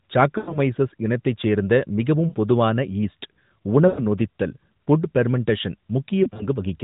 Saccharomyces இனத்தைச் சேர்ந்த மிகவும் பொதுவான ஈஸ்ட் உணவு நொதித்தல் புட் பெர்மெண்டஷன் முக்கிய பங்கு வகிக்கிறது.